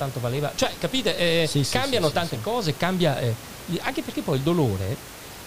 tanto valeva... Cioè, capite? Eh, sì, cambiano sì, sì, tante cose, cambia... Eh, anche perché poi il dolore,